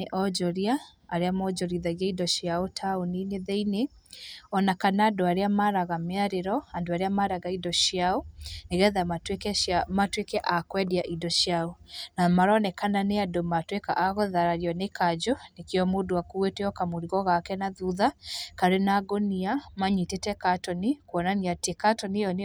nĩ onjoria arĩa monjorithagia indo ciao taũni-inĩ thĩiniĩ. Ona kana andũ arĩa maraga mĩarĩro, andũ arĩa maraga indo ciao, nĩgetha matuĩke a kwendia indo ciao. Na maronekana nĩ andũ matũĩka a gũtharario nĩ kanjũ, nĩkĩo mũndũ akuĩte o kamũrigo gake nathutha karĩ na ngũnia manyitĩte katoni kũonania atĩ katoni ĩyo nĩyo